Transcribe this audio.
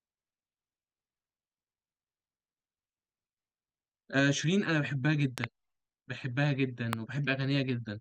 آه شيرين أنا بحبها جدا بحبها جدا وبحب أغانيها جدا